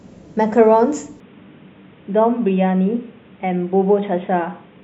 macarons Dum Briyani and Bubur Cha Cha